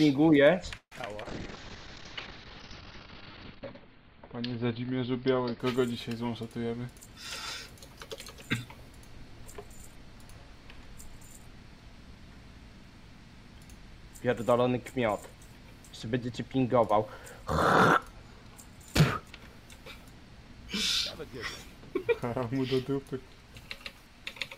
spinguję. Panie Zadzimierzu Biały, kogo dzisiaj złą szatujemy? Pierdolony kmiot. będzie będziecie pingował. mu do dupy.